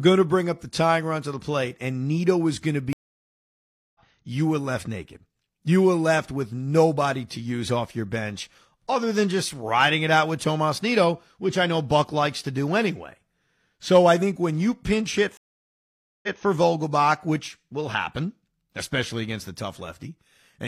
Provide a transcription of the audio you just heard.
going to bring up the tying run to the plate and Nido was going to be you were left naked. You were left with nobody to use off your bench other than just riding it out with Tomas Nido, which I know Buck likes to do anyway. So I think when you pinch hit for Vogelbach, which will happen, especially against the tough lefty,